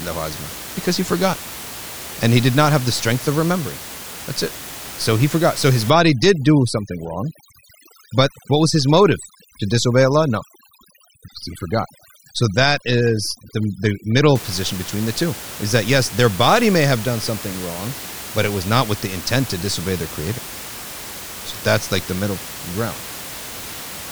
لَهُ عَزْمًا Because he forgot. And he did not have the strength of remembering. That's it. So he forgot. So his body did do something wrong. But what was his motive? To disobey Allah? No. He forgot. So that is the the middle position between the two. Is that yes, their body may have done something wrong, but it was not with the intent to disobey their creator. So that's like the middle ground.